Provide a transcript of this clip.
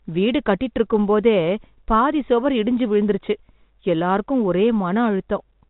வீடு கட்டிட்டு இருக்கும் போதே பாதி சுவர் இடிஞ்சு விழுந்துருச்சு. எல்லாருக்கும் ஒரே மன அழுத்தம்